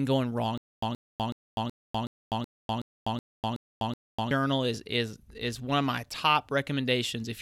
going wrong journal is, is, is one of my top recommendations if